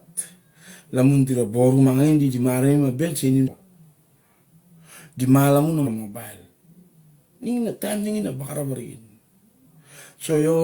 lamun di ra ba orumangin di marawa inim a bla di sa inim stoa. Di malamum a a mobile. Nixin a taun nixin na bagarap a rixe. so lo